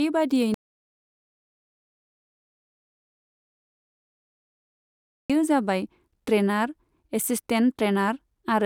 बेबायदियैनो, बेयो जाबाय ट्रेनार, एसिस्टेन्ट ट्रेनार आरो